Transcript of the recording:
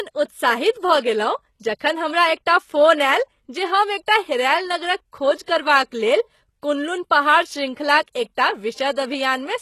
उत्साहित भऽ गेलहुँ जखन हमरा एकटा फोन आयल जे हम एकटा हेरायल नगरक खोज करबाक लेल कुन लुन पहाड़ शृंखलाक एकटा विशद अभियानमे